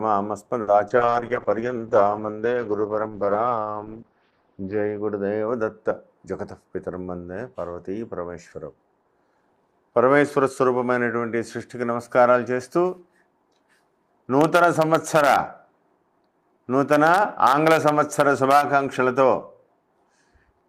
అస్మదాచార్యపర్యంతం వందే గురుపరంపరాం జై గురుదేవదత్త జగత పితరం వందే పార్వతీ పరమేశ్వరం పరమేశ్వర స్వరూపమైనటువంటి సృష్టికి నమస్కారాలు చేస్తూ నూతన సంవత్సర నూతన ఆంగ్ల సంవత్సర శుభాకాంక్షలతో